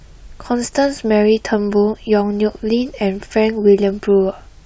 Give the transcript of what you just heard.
Constance Mary Turnbull Yong Nyuk Lin and Frank Wilmin Brewer